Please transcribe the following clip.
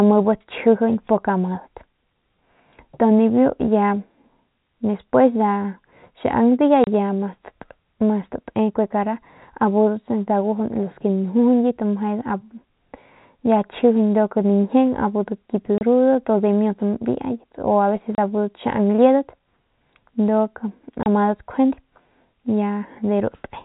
namibat chjijiñ pik amadat y ya nibiu xiau dia ya ma state ya kue kara budat dagujun los ke nanjujuñit meje nau ya chjijiñ nduk nañjieng abudat kit drudat u dimiut mbiayat o aveces budat xiau liedat nduk amadat njuande ya de ru te.